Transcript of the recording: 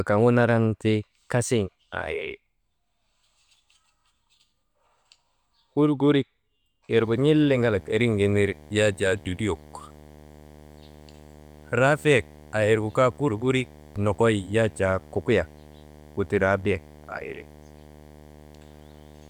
kaŋgu naran ti, kasiŋ aa iri, gurgurik irgu n̰illiŋalak erin gin ner yak jaa luluyok raabiyek aa irgu kaa jaa gurgurik nokoy yak jaa kukuyak guti raabiyek aa iri